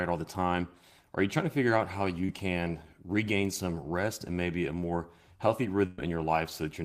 all the time? are you trying to figure out how you can regain some rest and maybe a more healthy rhythm in your life so that you're